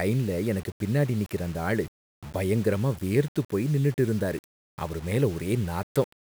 லைன்ல எனக்கு பின்னாடி நிக்கற அந்த ஆளு பயங்கரமா வேர்த்து போய் நின்னுட்டு இருந்தாரு, அவரு மேல ஒரே நாத்தம்.